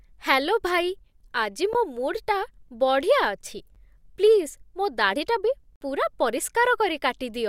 Hello, ଭାଇ । ଆଜି ମୋ' ମୁଡ୍ଟା ବଢ଼ିଆ ଅଛି । ପ୍ଲିଜ୍ ମୋ' ଦାଢ଼ିଟା ବି ପୂରା ପରିଷ୍କାର କରି କାଟିଦିଅ